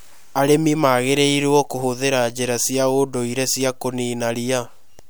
Arĩmi magĩrĩirũo kũhũthĩra njĩra cia ũndũire cia kũniina ria.